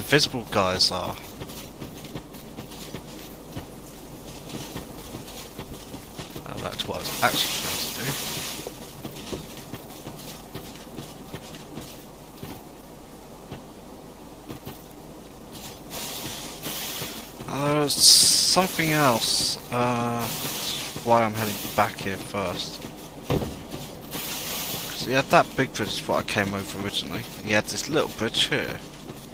invisible guys are. that big bridge is what I came over originally. you had this little bridge here.